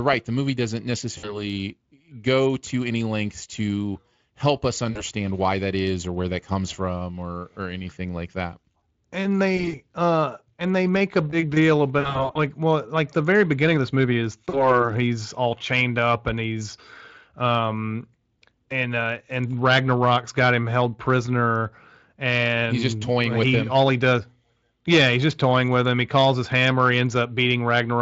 right. The movie doesn't necessarily go to any lengths to help us understand why that is or where that comes from or, or anything like that. And they, uh, and they make a big deal about like well like the very beginning of this movie is thor he's all chained up and he's um and uh and ragnarok's got him held prisoner and he's just toying with he, him all he does yeah he's just toying with him he calls his hammer he ends up beating ragnarok